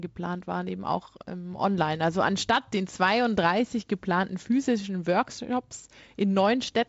geplant waren, eben auch ähm, online. Also anstatt den 32 geplanten physischen Workshops in neun Städten